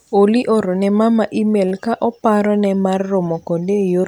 Olly ooro ne mama imel ka oparo ne mar romo kode e yor bedo gi migago mar odhiambo.